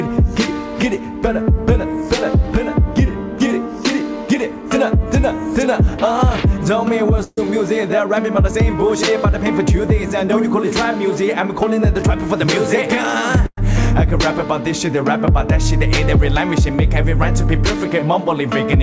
it, get it, get it, better, better, better, better, get it, get it, get it, get it, dinner, dinner, dinner, uh. Tell me what's good music, they're rapping about the same bullshit, But I pain for two days. I know you call it trap music, I'm calling it the trap for the music. Uh. I can rap about this shit, they rap about that shit, they ain't every line we make every rhyme to be perfect and mumbling, faking it,